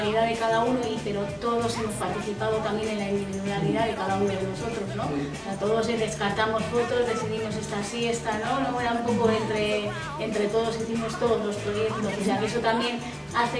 de cada uno, y, pero todos hemos participado también en la individualidad de cada uno de nosotros, ¿no? O sea, todos descartamos fotos, decidimos esta sí, esta no, no, era un poco entre entre todos hicimos todos los proyectos, o sea que eso también hace